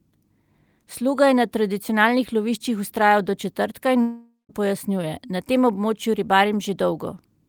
Sluga je na tradicionalnih loviščih vztrajal do četrtka in pojasnjuje: "Na tem območju ribarim že dolgo.